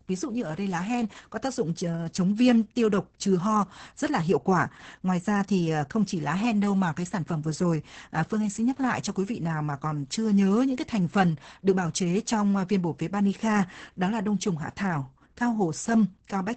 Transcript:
ví dụ như ở đây lá hen có tác dụng ờ, chống viêm tiêu độc trừ ho rất là hiệu quả ngoài ra thì ờ, không chỉ lá hen đâu mà cái sản phẩm vừa rồi à, phương anh xin nhắc lại cho quý vị nào mà còn chưa nhớ những cái thành phần được bào chế trong ờ, viên bổ phế banica đó là đông trùng hạ thảo cao hồ sâm, cao bách